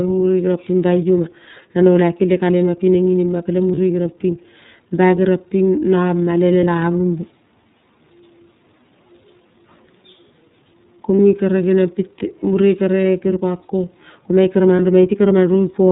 koiung mure geriong pinge bai ionga na no laiki le kale ma pineng inima peleng mure geriong ping bai gerong ping nama le lelavumbe. Ko munge kere geniong pite, mure kere kiripang kong ko mae kere mandro mati kere mandravi poal